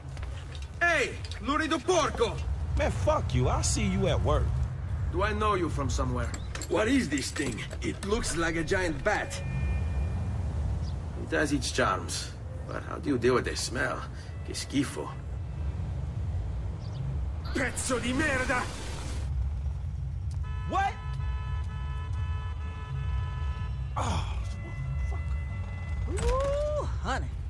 Hey, Lurido Porco! Man, fuck you. I'll see you at work. Do I know you from somewhere? What is this thing? It looks like a giant bat. It has its charms. But how do you deal with the smell? Che schifo. Pezzo di merda! What? Oh, ah, fuck. Ooh, honey.